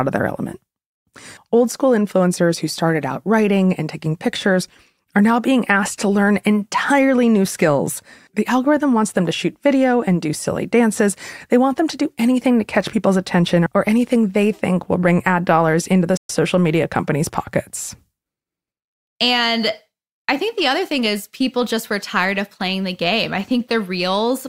out of their element. Old school influencers who started out writing and taking pictures are now being asked to learn entirely new skills. The algorithm wants them to shoot video and do silly dances. They want them to do anything to catch people's attention or anything they think will bring ad dollars into the social media company's pockets. And I think the other thing is people just were tired of playing the game. I think the Reels